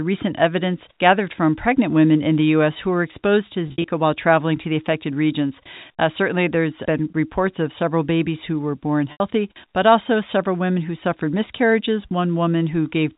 recent evidence gathered from pregnant women in the U.S. who were exposed to Zika while traveling to the affected regions. Uh, certainly, there's been reports of several babies who were born healthy, but also several women who suffered miscarriages, one woman who gave